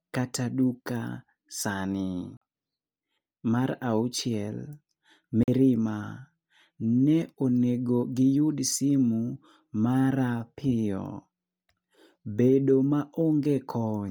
kata duka sani. Mar auchiel, mirima. Ne onego giyud simu mara piyo. Bedo maonge kony.